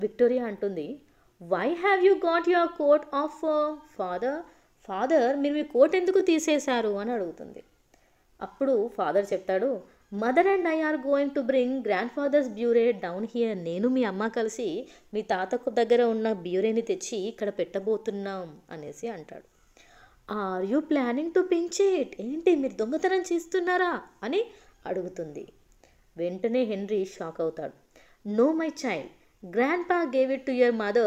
Victoria అంటుంది why have you got your coat off father father మీరు మీ coat ఎందుకు తీసేశారు అని అడుగుతుంది అప్పుడు ఫాదర్ చెప్తాడు mother and I are going to bring grandfather's bureau down here నేను మీ అమ్మ కలిసి మీ తాతకు దగ్గర ఉన్న బ్యూరేని తెచ్చి ఇక్కడ పెట్టబోతున్నాం అనేసి అంటాడు are you planning to it ఏంటి మీరు దొంగతనం చేస్తున్నారా అని అడుగుతుంది వెంటనే హెన్రీ షాక్ అవుతాడు no my child grandpa gave it to your mother